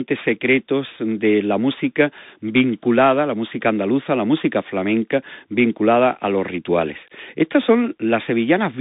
secretos de la música vinculada, la música andaluza, la música flamenca, vinculada a los rituales. Estas son las sevillanas